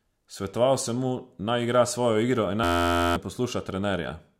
Svetoval sem mu, naj igra svojo igro in ne posluša trenerja.